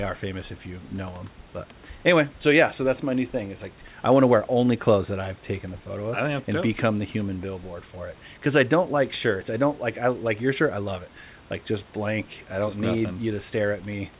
are famous if you know them. But anyway, so yeah, so that's my new thing. It's like I want to wear only clothes that I've taken the photo of and dope. become the human billboard for it because I don't like shirts. I don't like I like your shirt. I love it. Like just blank. I don't just need nothing. you to stare at me.